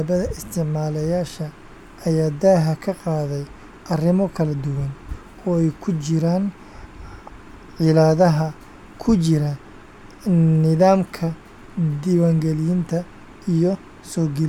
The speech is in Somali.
isticmaalayaasha ayaa daaha ka qaaday arrimo kala duwan, oo ay ku jiraan cilladaha ku jira nidaamka diiwaangelinta iyo soo